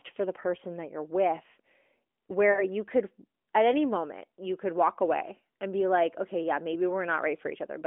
for the person that you're with, where you could, at any moment, you could walk away and be like, okay, yeah, maybe we're not right for each other, but